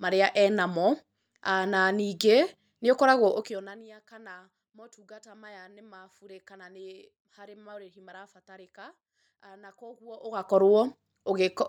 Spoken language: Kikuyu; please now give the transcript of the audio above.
marĩa enamo, na ningĩ nĩ ũkoragwo ũkĩonania kana motungata maya nĩ mabure, kana nĩ harĩ marĩhi marabatarĩka, na koguo ũgakorwo